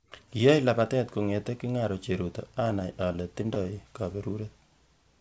Kiaey lapatet kongete kingaro cheruto anay ale tindoi kaberuret